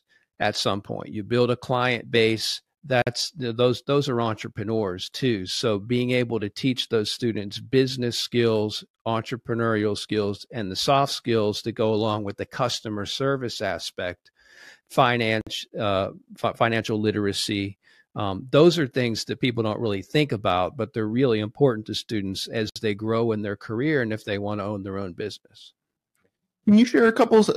at some point. You build a client base that's those those are entrepreneurs too so being able to teach those students business skills entrepreneurial skills and the soft skills to go along with the customer service aspect finance uh, financial literacy um, those are things that people don't really think about but they're really important to students as they grow in their career and if they want to own their own business can you share a couple?